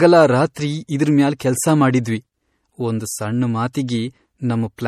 ಹಗಲಾರಾತ್ರಿ ಇದ್ರ್ ಮ್ಯಾಲ್ ಕೆಲ್ಸಾ ಮಾಡಿದ್ವಿ, ಒಂದ್ ಸಣ್ ಮಾತಿಗಿ ನಮ್